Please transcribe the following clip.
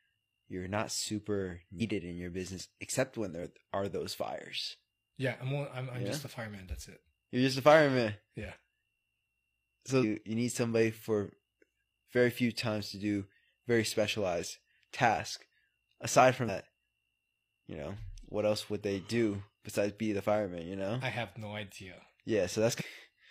you're not super needed in your business except when there are those fires. Yeah, I'm I'm, I'm yeah? just a fireman. That's it. You're just a fireman. Yeah. So you you need somebody for very few times to do very specialized task. Aside from that, you know, what else would they do besides be the fireman, you know? I have no idea. Yeah, so that's